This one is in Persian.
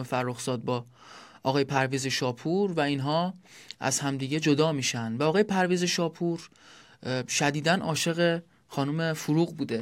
فرخزاد با آقای پرویز شاپور و اینها از همدیگه جدا میشن و آقای پرویز شاپور شدیدا عاشق خانم فروغ بوده